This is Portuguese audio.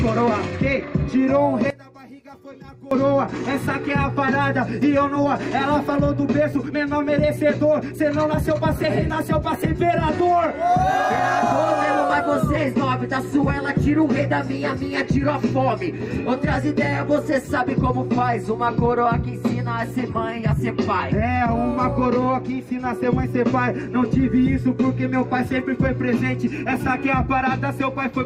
coroar Quem tirou um rei da barriga foi minha coroa Essa que é a parada e eu não toa Ela falou do berço, menor merecedor Cê não nasceu pra ser rei, nasceu pra ser imperador oh! 3 da sua ela tira o rei da minha, minha tira a fome Outras ideias você sabe como faz Uma coroa que ensina a ser mãe e a ser pai É, uma coroa que ensina a ser mãe e ser pai Não tive isso porque meu pai sempre foi presente Essa aqui é a parada, seu pai foi